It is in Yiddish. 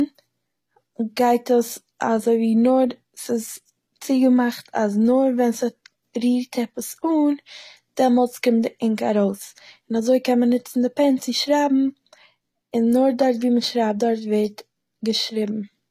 גייט עס אזוי ווי נאר ס'איז צוגעמאכט אז נאר ווען ס'רירט עפעס אן דעמאלטס קומט די אינק ארויס און אזוי קען מען נוצן די פען צו שרייבן און נאר דארט ווי מ'שרייבט דארט ווערט געשריבן.